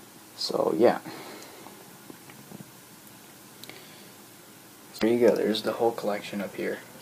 So, yeah. you go. There's the whole collection up here.